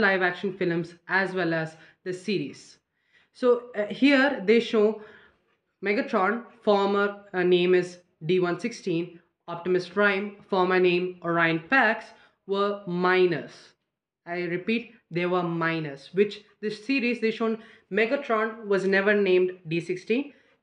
live action films as well as the series. So uh, here they show Megatron, former uh, name is D16, Optimus Prime, former name Orion Pax, were miners. I repeat, they were miners, which this series they shown Megatron was never named D16.